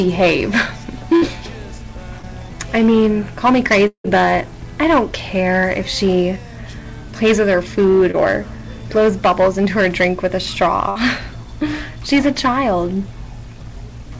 behave. I mean, call me crazy, but I don't care if she plays with her food or blows bubbles into her drink with a straw. She's a child